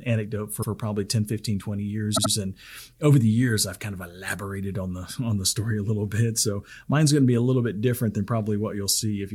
anecdote for probably 10 15 20 years and over the years i've kind of elaborated on the on the story a little bit so mine's going to be a little bit different than probably what you'll see if you